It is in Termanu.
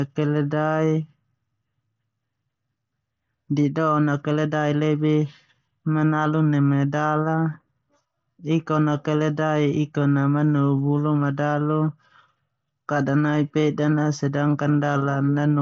keledai. Diddon na keledai lebih manalu neme dala. Ikon na, keledai ikon a manu bulu manalu kada nai pedan aa sedangkan dala manu